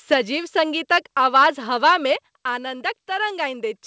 सजीव सङ्गीतक आवाज हवामे आनन्दक तरङ्ग आनि दैत